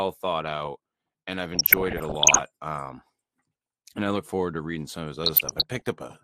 thought out, and I've enjoyed it a lot. Um, and I look forward to reading some of his other stuff. I picked up a